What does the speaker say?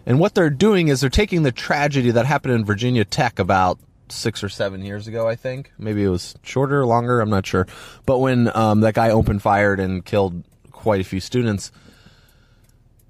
And what they're doing is they're taking the tragedy that happened in Virginia Tech about six or seven years ago, I think. Maybe it was shorter, longer, I'm not sure. But when um, that guy opened fired and killed quite a few students,